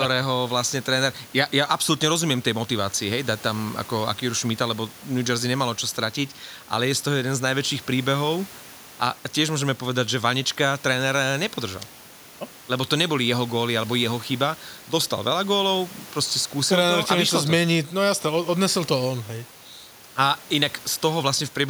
ktorého vlastne tréner... Ja, ja absolútne rozumiem tej motivácii, hej, dať tam ako Akiru Šmita, lebo New Jersey nemalo čo stratiť, ale je z toho jeden z najväčších príbehov a tiež môžeme povedať, že Vanečka tréner nepodržal. No. Lebo to neboli jeho góly alebo jeho chyba. Dostal veľa gólov, proste skúsil Tréner, to a vyšlo to. zmeniť, no jasne, odnesol to on, hej. A inak z toho vlastne v priebehu